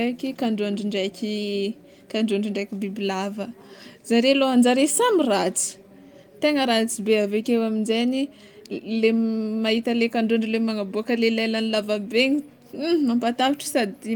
ndraiky kandrondro ndraiky kandrondro ndraiky bibilava zare lohanjare samy ratsy tegna ratsy be aveke aminjegny le mahita anle kandrondro le magnaboaka le lelany lavabe igny hum, mampatahotra sady